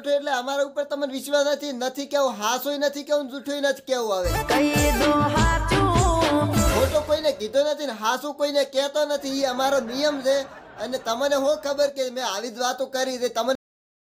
એટલે અમારા ઉપર તમને વિશ્વાસ નથી નથી કેવું હાસોય નથી કેવું જૂઠું નથી કેવું આવે ખોટું કોઈને કીધું નથી ને હાસું કોઈને કહેતો નથી એ અમારો નિયમ છે અને તમને હું ખબર કે મેં આવી જ વાતો કરી છે તમને